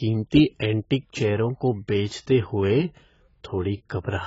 कीमती एंटीक चेयरों को बेचते हुए थोड़ी घबराहट